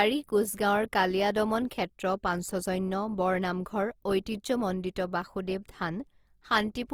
বাৰী কোঁছগাঁৱৰ কালীয়াদমন ক্ষেত্ৰপাঞ্চজন্য বৰনামঘৰ ঐতিহ্যমণ্ডিত বাসুদেৱ থান শান্তিপুৰ